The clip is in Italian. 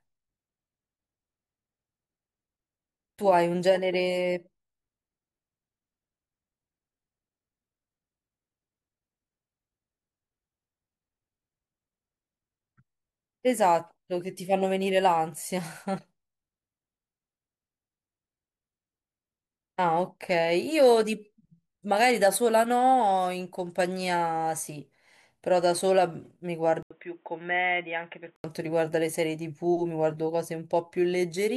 Tu hai un genere esatto che ti fanno venire l'ansia. Ah, ok. Io di- magari da sola no, in compagnia sì, però da sola mi guardo più commedie, anche per quanto riguarda le serie TV, mi guardo cose un po' più leggerine